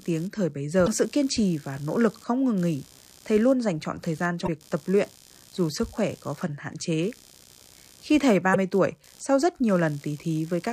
tiếng thời bấy giờ. sự kiên trì và nỗ lực không ngừng nghỉ, thầy luôn dành chọn thời gian cho việc tập luyện, dù sức khỏe có phần hạn chế. Khi thầy 30 tuổi, sau rất nhiều lần tỉ thí với các